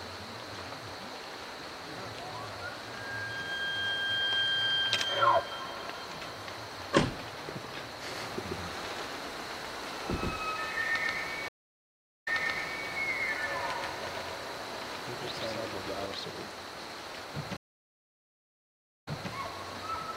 It just sound like a dinosaur. Let's